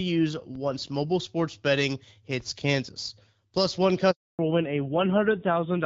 use once mobile sports betting hits Kansas. Plus, one customer will win a $100,000